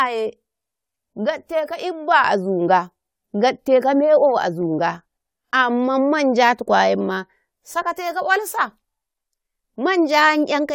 rinaye gatteka ibba azu Nga, gatteka mai'o azu Nga, amman manja tuku ayam ma sakateka olsa, manja'an 'yankaye